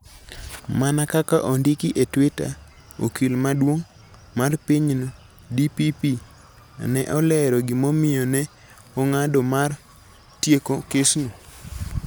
Mana kaka ondiki e Twitter, okil maduong' mar pinyno (DPP) ne olero gimomiyo ne ong'ado mar tieko kesno: